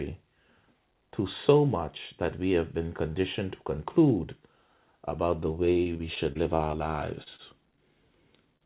to so much that we have been conditioned to conclude about the way we should live our lives.